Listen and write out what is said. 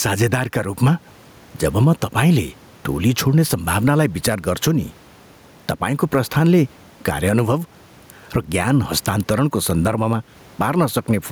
साझेदारका रूपमा, जब म तपाईँले टोली छोड्ने सम्भावनालाई विचार गर्छु नि, तपाईँको प्रस्थानले कार्य अनुभव र ज्ञान हस्तान्तरणको सन्दर्भमा पार्न सक्ने